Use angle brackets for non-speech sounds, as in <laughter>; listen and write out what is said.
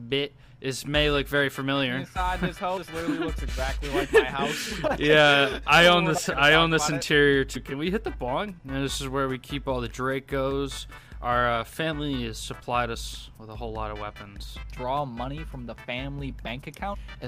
bit. This may look very familiar. Inside this hole, this literally looks exactly like my house. <laughs> yeah, I own this. I own this interior it. too. Can we hit the bong? And this is where we keep all the Dracos, our uh, family has supplied us with a whole lot of weapons. Draw money from the family bank account